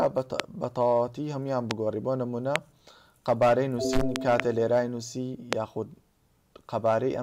بەتەواتی هەمان بگۆڕی بۆ نمونە قەبارەی نووسین کاتە لێرای نووسی یاخود قەبارەی